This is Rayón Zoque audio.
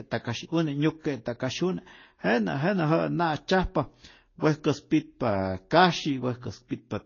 kasyi'une', nyuk'keta kasyi'une', jenä jenä' jä'ä na'tzyajpa, wejkäspitpa kasyi, wejkäspitpa